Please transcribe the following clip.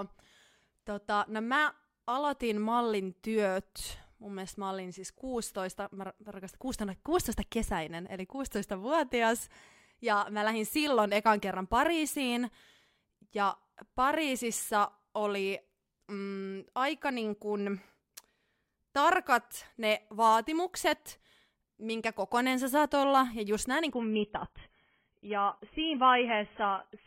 tota, no mä aloitin mallin työt mun mielestä mä olin siis 16, mä rakastan 16, 16 kesäinen, eli 16-vuotias, ja mä lähdin silloin ekan kerran Pariisiin, ja Pariisissa oli mm, aika niin kuin tarkat ne vaatimukset, minkä kokoinen sä saat olla, ja just nämä niin kuin mitat. Ja siinä vaiheessa se